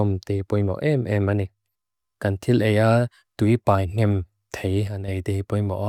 zom te poi mo em ema ni. Kan til ea tu i'pai ngem thei hanei te poi mo